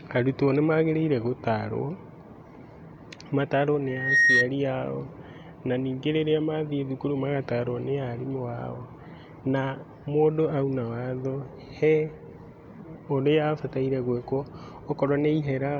Arũtwo nĩ magĩrĩirwo gũtaarwo, mataarwo nĩ acĩarĩ ao, na nĩngĩ rĩrĩa mathĩi thũkuru magataarwo nĩ aarĩmu ao, na mũndũ aũna watho he ũrĩa abataĩre gũikwo. Okorwo nĩ ĩhera,